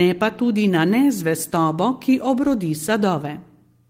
Ne pa tudi na nezvestobo, ki obrodi sadove.